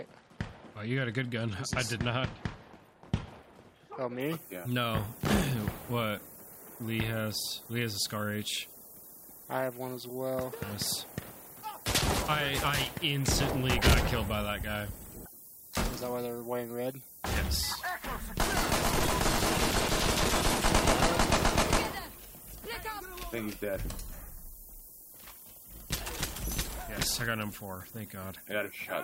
Oh, you got a good gun. I did not. Oh, me? Yeah. No. what? Lee has. Lee has a Scar H. I have one as well. Yes. I I instantly got killed by that guy. Is that why they're wearing red? Yes. I think he's dead. Yes, I got an M4. Thank God. I got a shotgun.